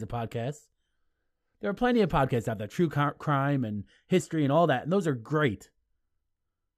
of podcasts. There are plenty of podcasts out there, true crime and history and all that. And those are great.